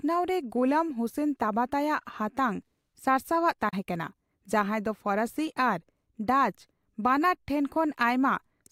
ᱯᱟᱥᱱᱟᱣᱨᱮ ᱜᱳᱞᱟᱢ ᱦᱳᱥᱮᱱ ᱛᱟᱵᱟᱛᱟᱭ ᱟᱜ ᱦᱟᱛᱟᱝ ᱥᱟᱨᱥᱟᱣᱟᱜ ᱛᱟᱦᱮᱸᱠᱟᱱᱟ, ᱡᱟᱦᱟᱸᱭ ᱫᱚ ᱯᱷᱚᱨᱟᱥᱤ ᱟᱨ ᱰᱟᱪ ᱵᱟᱱᱟᱨ ᱴᱷᱮᱱ ᱠᱷᱚᱱ ᱟᱭᱢᱟ